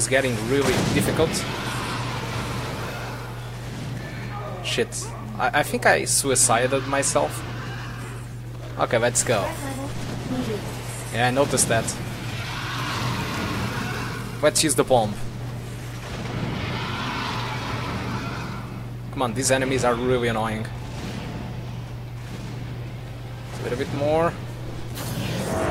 is getting really difficult. Shit, I, I think I suicided myself. Okay, let's go. Yeah, I noticed that. Let's use the bomb. Come on, these enemies are really annoying. A little bit more.